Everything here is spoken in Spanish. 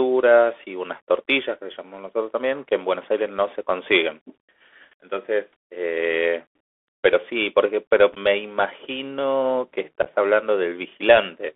facturas y unas tortillas que le llamamos nosotros también, que en Buenos Aires no se consiguen. Entonces, eh, pero sí, porque, pero me imagino que estás hablando del vigilante,